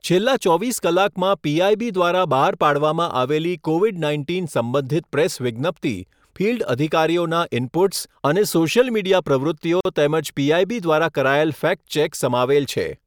છેલ્લા ચોવીસ કલાકમાં પીઆઈબી દ્વારા બહાર પાડવામાં આવેલી કોવિડ નાઇન્ટીન સંબંધિત પ્રેસ વિજ્ઞપ્તિ, ફિલ્ડ અધિકારીઓના ઇનપુટ્સ અને સોશિયલ મીડિયા પ્રવૃત્તિઓ તેમજ પીઆઈબી દ્વારા કરાયેલ ફેક્ટ ચેક સમાવેલ છે